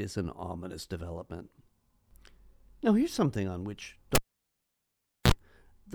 is an ominous development. Now, here's something on which